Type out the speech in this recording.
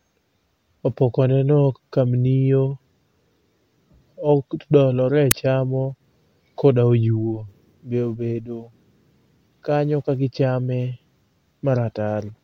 opokoneno kamnio odolore chamo koda oyuo be obedo kanyo kagichame mar atari.